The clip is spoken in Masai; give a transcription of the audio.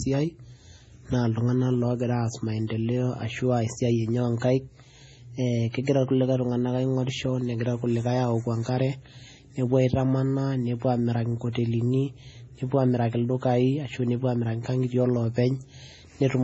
siai naa iltung'anak logira aas maendeleo ashua esiai enye onkaik ee kegira irkulikae tung'anak aing'orisho negira irkulikae awoku enkare nepuo aitamanaa nepuo amiraki inkotelini nepuo amiraki ildukai ashu nepuo amiraki inkang'itie olopeny